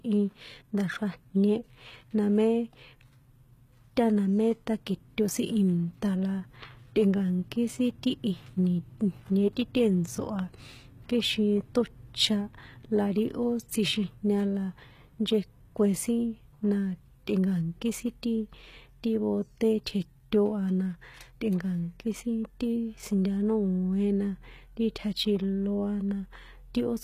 itꞌin nda̱xra jniĕ, namé, tána mé ṭáki̱to sin ìnṭa̱ la te̱nka̱nkí sin ti ijni̱, jni̱ĕ ti tèntso̱ a kixin ṭócha la ri ó tsjixijña la nchekuen sin, na tꞌe̱nka̱nkí sin ti, ti bote tjeto a na, tꞌe̱nka̱nkí sin ti si̱ntanòé na, ti tja̱chilo a na, ti ó